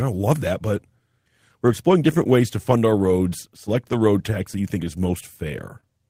I don't love that, but we're exploring different ways to fund our roads. Select the road tax that you think is most fair.